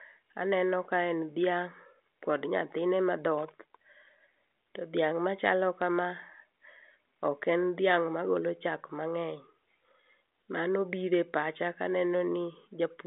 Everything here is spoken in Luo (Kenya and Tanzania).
aneno ka en dhaing kod nyathine madhoth to dhiang machalo kaka ok en dhiang magolo chak mang'eny mano biro e pacha kaneno ni japur